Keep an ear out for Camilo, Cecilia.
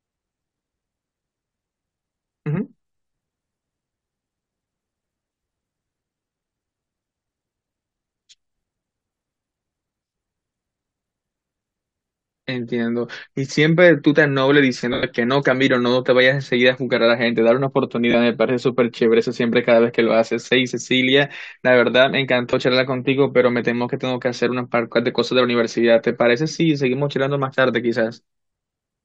Entiendo. Y siempre tú tan noble diciendo de que no, Camilo, no te vayas enseguida a juzgar a la gente, dar una oportunidad, me parece súper chévere eso siempre cada vez que lo haces. Sí, Cecilia, la verdad me encantó charlar contigo, pero me temo que tengo que hacer unas par de cosas de la universidad. ¿Te parece? Sí, seguimos charlando más tarde quizás.